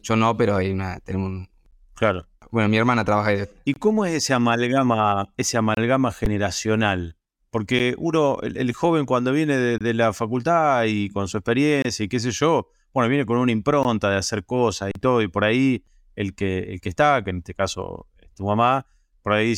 Yo no, pero hay una, tenemos un... Claro. Bueno, mi hermana trabaja ahí. ¿Y cómo es ese amalgama, ese amalgama generacional? Porque uno, el, joven cuando viene de, la facultad y con su experiencia y qué sé yo, bueno, viene con una impronta de hacer cosas y todo, y por ahí el que, el que está, que en este caso es tu mamá, por ahí dice,